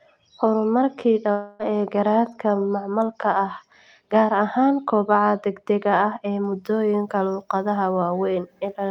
Horumarkii ee garaadka macmalka ah, gaar ahaan kobaca degdega ah ee moodooyinka luqadaha waaweyn